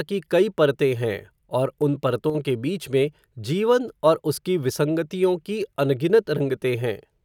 की कई परतें हैं, और उन परतों के बीच में, जीवन, और उसकी विसंगतियों की अनगिनत रंगते हैं